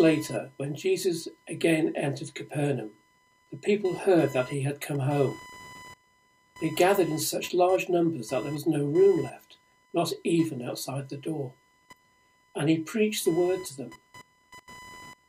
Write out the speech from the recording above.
later, when Jesus again entered Capernaum, the people heard that he had come home. They gathered in such large numbers that there was no room left, not even outside the door. And he preached the word to them.